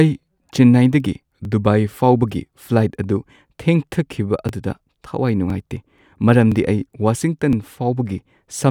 ꯑꯩ ꯆꯦꯟꯅꯥꯏꯗꯒꯤ ꯗꯨꯕꯥꯏ ꯐꯥꯎꯕꯒꯤ ꯐ꯭ꯂꯥꯏꯠ ꯑꯗꯨ ꯊꯦꯡꯊꯈꯤꯕ ꯑꯗꯨꯗ ꯊꯋꯥꯏ ꯅꯨꯡꯉꯥꯏꯇꯦ ꯃꯔꯝꯗꯤ ꯑꯩ ꯋꯥꯁꯤꯡꯇꯟ ꯐꯥꯎꯕꯒꯤ